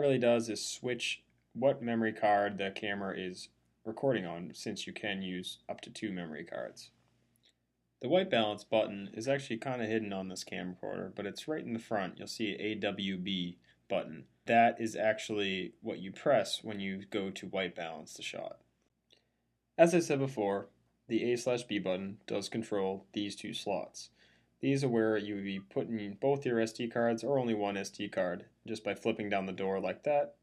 really does is switch what memory card the camera is recording on, since you can use up to two memory cards. The white balance button is actually kind of hidden on this camcorder, but it's right in the front. You'll see AWB button. That is actually what you press when you go to white balance the shot. As I said before, the A slash B button does control these two slots. These are where you would be putting both your SD cards or only one SD card just by flipping down the door like that